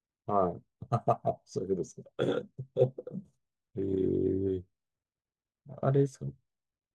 はい。そういうことですか。ええあれですかね。